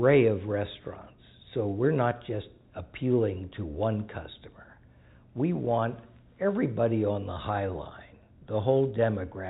of restaurants. So we're not just appealing to one customer. We want everybody on the High Line, the whole demographic,